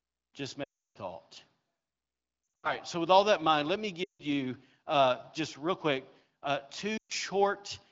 Just thought. All right, so with all that in mind, let me give you uh, just real quick uh, two short.